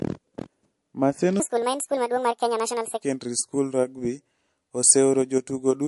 Maseno School maen skul maduong mar Kenya National Secondary School Rugby oseoro jotugo